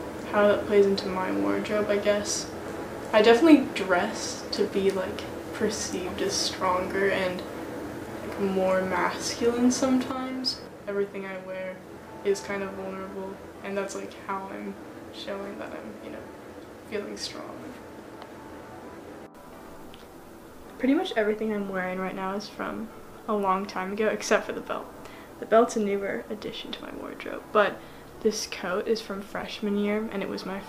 how that plays into my wardrobe, I guess, I definitely dress to be like perceived as stronger and like, more masculine sometimes. Everything I wear is kind of vulnerable and that's like how I'm showing that I'm, you know, feeling strong. Pretty much everything I'm wearing right now is from a long time ago except for the belt. The belt's a newer addition to my wardrobe, but this coat is from freshman year and it was my